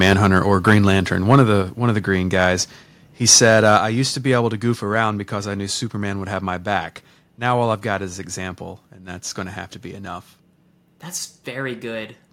Manhunter or Green Lantern, one of the one of the green guys. He said, uh, "I used to be able to goof around because I knew Superman would have my back. Now all I've got is example, and that's going to have to be enough." That's very good.